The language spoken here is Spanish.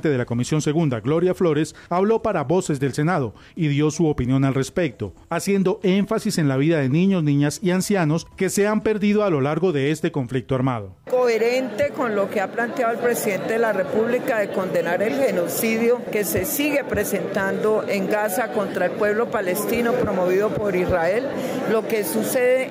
de la Comisión Segunda, Gloria Flores, habló para Voces del Senado y dio su opinión al respecto, haciendo énfasis en la vida de niños, niñas y ancianos que se han perdido a lo largo de este conflicto armado. Coherente con lo que ha planteado el presidente de la República de condenar el genocidio que se sigue presentando en Gaza contra el pueblo palestino promovido por Israel, lo que sucede